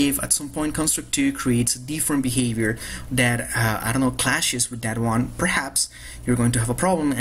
if at some point Construct 2 creates a different behavior that, uh, I don't know, clashes with that one, perhaps you're going to have a problem and